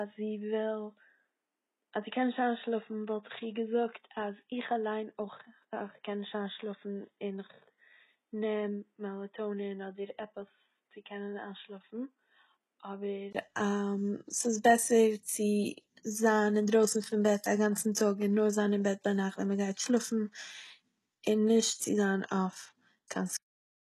אז זי וויל אז זי קען נישט איינשלאפן וואלט איך איר געזאגט אז איך אליין אויך א איך קען נישט איינשלאפן און איך נעם מעלעטאנען אדער עפעס צו קענען איינשלאפן אבער ס'איז בעסער צו זיין אינדרויסן פון בעט א גאנצן טאג און נאר זיין אין בעט ביינאכט ווען מ'גייט שלאפן און נישט צו זיין אויף קיין